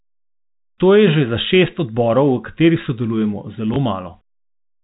To je že za šest odborov, v katerih sodelujemo, zelo malo.